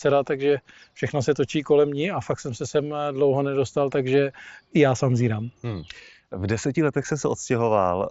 dcera, takže všechno se točí kolem ní a fakt jsem se sem dlouho nedostal, takže i já sám zírám. Hmm. V deseti letech jsem se odstěhoval.